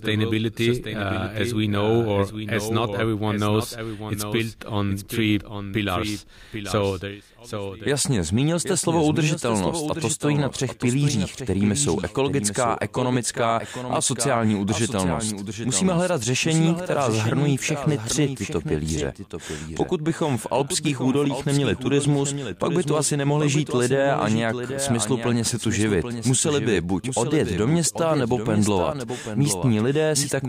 the word sustainability, uh, as we know, or as not everyone knows, it's built on three pillars. Jasně, zmínil jste slovo udržitelnost a to stojí na třech pilířích, kterými jsou ekologická, ekonomická a sociální udržitelnost. Musíme hledat řešení, která zahrnují všechny tři tyto pilíře. Pokud bychom v alpských údolích neměli turismus, pak by tu asi nemohli žít lidé a nějak smysluplně se tu živit. Museli by buď odjet do města nebo pendlovat. Místní